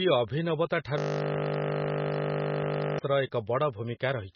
ଅଭିନବତା ଠାରୁ ହାକାଥନ୍‌ସର ଏକ ବଡ଼ ଭୂମିକା ରହିଛି